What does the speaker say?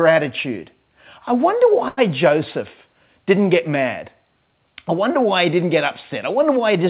attitude. I wonder why Joseph didn't get mad. I wonder why he didn't get upset. I wonder why he just